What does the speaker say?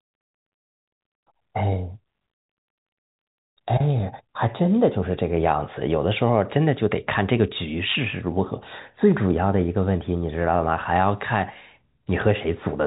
哎。哎，还真的就是这个样子。有的时候真的就得看这个局势是如何。最主要的一个问题，你知道吗？还要看你和谁组的